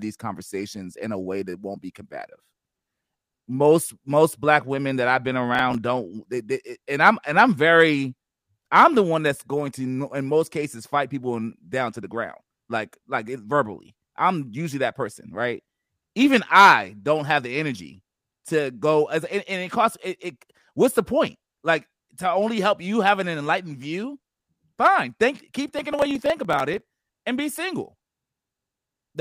these conversations in a way that won't be combative. Most most black women that I've been around don't they, they, and I'm and I'm very I'm the one that's going to in most cases fight people down to the ground like like it verbally. I'm usually that person, right? Even I don't have the energy to go as and, and it costs it, it, what's the point? Like to only help you have an enlightened view? Fine. Think keep thinking the way you think about it and be single.